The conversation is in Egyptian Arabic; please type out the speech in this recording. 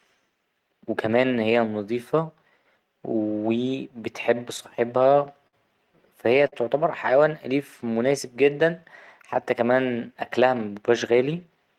وكمان هي نضيفة و بتحب صاحبها فا هي تعتبر حيوان أليف مناسب جدا حتى كمان أكلها مبيبقاش غالي